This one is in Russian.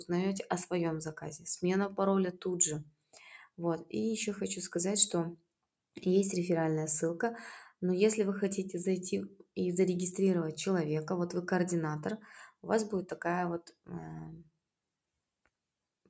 Узнаете о своем заказе. Смена пароля тут же. Вот. И еще хочу сказать, что есть реферальная ссылка. Но если вы хотите зайти и зарегистрировать человека, вот вы координатор, у вас будет такая вот а,